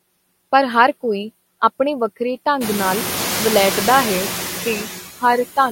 ਪਰ ਹਰ ਕੋਈ ਆਪਣੇ ਵੱਖਰੇ ਢੰਗ ਨਾਲ ਵਲ੍ਹੇਟਦਾ ਹੈ, ਤੇ ਹਰ ਢੰਗ